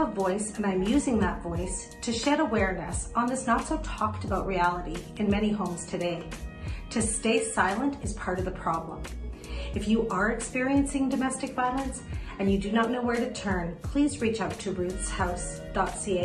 a voice and I'm using that voice to shed awareness on this not so talked about reality in many homes today. To stay silent is part of the problem. If you are experiencing domestic violence and you do not know where to turn, please reach out to ruthshouse.ca.